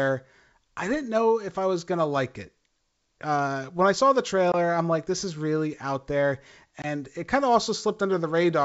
where I didn't know if I was gonna like it. Uh, when I saw the trailer, I'm like, this is really out there, and it kind of also slipped under the radar